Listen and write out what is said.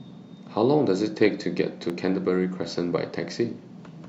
How Long Does IT Take to get to Canberra Crescent By Taxi